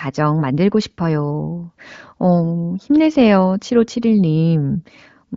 가정 만들고 싶어요. 어, 힘내세요. 7571님.